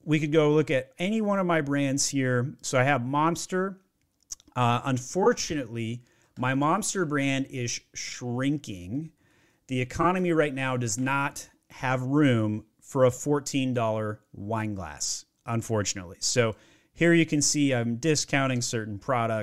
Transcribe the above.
we could go look at any one of my brands here. So I have Monster. Uh, unfortunately, my Monster brand is shrinking. The economy right now does not have room for a $14 wine glass, unfortunately. So here you can see I'm discounting certain products,